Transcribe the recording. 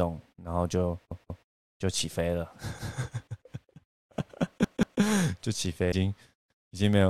动，然后就就起飞了，就起飞经已经没有